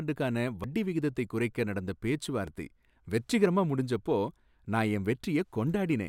கார்டுக்கான வட்டி விகிதத்தை குறைக்க நடந்த பேச்சுவார்த்தை வெற்றிகரமா முடிஞ்சப்போ நான் என் வெற்றிய கொண்டாடினேன்.